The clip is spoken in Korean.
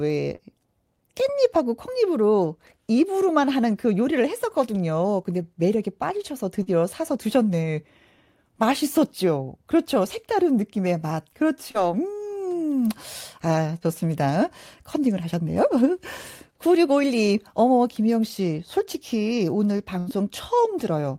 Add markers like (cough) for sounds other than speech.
왜, 깻잎하고 콩잎으로 입으로만 하는 그 요리를 했었거든요. 근데 매력에 빠지셔서 드디어 사서 드셨네. 맛있었죠. 그렇죠. 색다른 느낌의 맛. 그렇죠. 음. 아, 좋습니다. 컨닝을 하셨네요. 9651님, (laughs) 어머, 김희영씨, 솔직히 오늘 방송 처음 들어요.